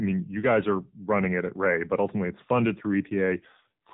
mean, you guys are running it at Ray, but ultimately it's funded through EPA from